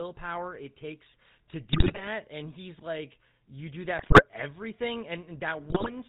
willpower it takes to do that. And he's like, "You do that for everything." And that one